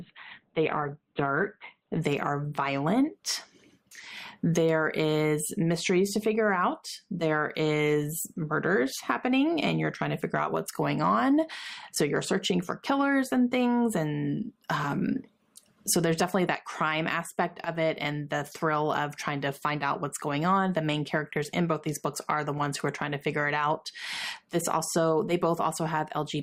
they are dark, they are violent, there is mysteries to figure out there is murders happening and you're trying to figure out what's going on so you're searching for killers and things and um, so there's definitely that crime aspect of it and the thrill of trying to find out what's going on the main characters in both these books are the ones who are trying to figure it out this also they both also have